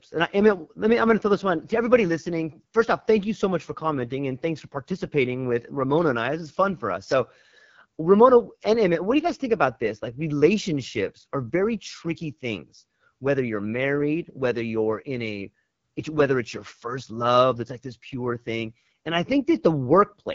and I, Emmett. Let me. I'm going to throw this one to everybody listening. First off, thank you so much for commenting, and thanks for participating with Ramona and I. This is fun for us. So, Ramona and Emmett, what do you guys think about this? Like, relationships are very tricky things. Whether you're married, whether you're in a, it, whether it's your first love, that's like this pure thing. And I think that the workplace,